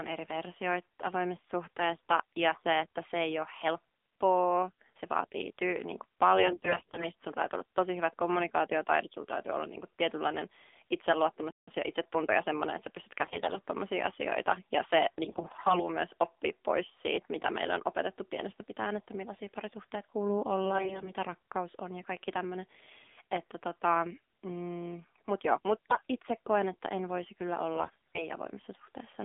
on eri versioita avoimesta suhteesta ja se, että se ei ole helppoa se vaatii ty- niin kuin paljon työstämistä, sulla täytyy olla tosi hyvät kommunikaatiotaidot, sulla täytyy olla niin kuin tietynlainen itseluottamus ja itsetunto ja semmoinen, että sä pystyt käsitellä tuommoisia asioita. Ja se niin kuin halu myös oppia pois siitä, mitä meillä on opetettu pienestä pitäen, että millaisia parisuhteet kuuluu olla ja mitä rakkaus on ja kaikki tämmöinen. Että tota, mm, mut joo. Mutta itse koen, että en voisi kyllä olla ei-avoimessa suhteessa